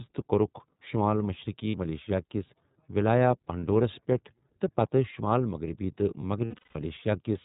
تہٕ کوٚرُکھ شمال مشرقی ملئیشیا كِس ولایہ پانڈوُرس پیٹھ تہٕ پتہٕ شٗمال مغربی تہٕ مغربی ملئیشیا كِس